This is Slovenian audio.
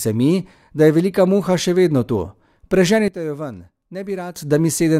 se mi, da je velika muha še vedno tu, preženite jo ven, ne bi rad, da mi sede